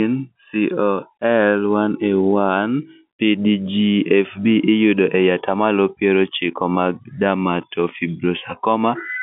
COL1A1-PDGFB iyudo ei atamalo piero ochiko mag dermatofibrosarcoma